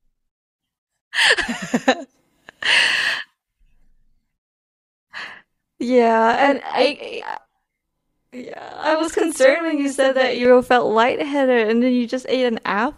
Yeah, and I, I yeah, I was concerned when you said that you felt lightheaded and then you just ate an